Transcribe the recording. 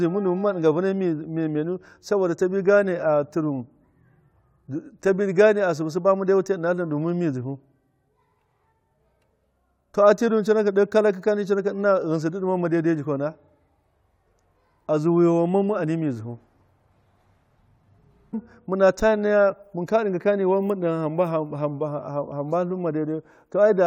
muma diga vuuna mdmdnu saboda ta bi gand atlin tabi gand a sibu bami dai wutai atlin mun mddzinu ta atirun kalaki kani ghinsi ndi diman daidai jikauda a zuuwan ani muna mddzihu nda minata naya maka digaka ni ham ham ham hamba tlin ma daidaiyu ta aid